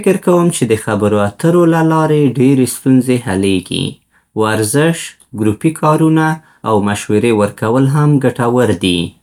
فکر کوم چې د خبرو اترو له لارې ډېرې ستونزې حلېږي. ورزش، ګروپي کارونه، او مشورې ورکول هم ګټور دي.